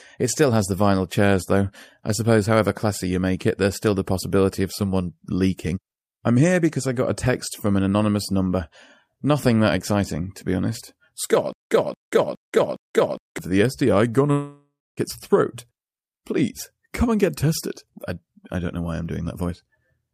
It still has the vinyl chairs, though. I suppose, however classy you make it, there's still the possibility of someone leaking. I'm here because I got a text from an anonymous number. Nothing that exciting, to be honest. Scott, for the STI gonorrhea brackets throat. Please, come and get tested. I, I don't know why I'm doing that voice.